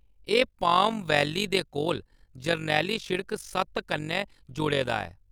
एह्‌‌ palm valley दे कोल जरनैली शिड़क सत्त कन्नै जुड़े दा ऐ।